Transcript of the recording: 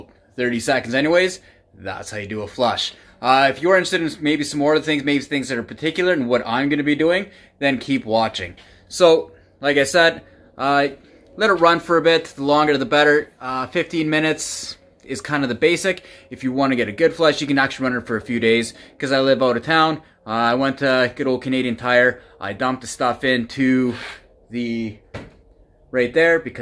30 seconds anyways, that's how you do a flush. Uh, if you're interested in maybe some more of the things, maybe things that are particular and what I'm going to be doing, then keep watching. So, like I said, uh, let it run for a bit. The longer, the better. Uh, 15 minutes is kind of the basic. If you want to get a good flush, you can actually run it for a few days because I live out of town. Uh, I went to good old Canadian Tire. I dumped the stuff into the right there because